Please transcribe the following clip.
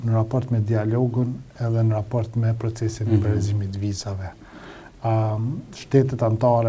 në raport me dialogën edhe në raport me procesin e bërezimit mhm. të vizave. Shtetet antare